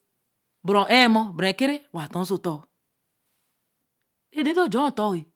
bere re ō-ē mbe re ke re, re wa tor oso oton, re de de ojoor oton